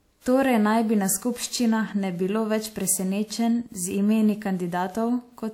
Torej naj bi na skupščinah ne bilo več presenečenj z imeni kandidatov, kot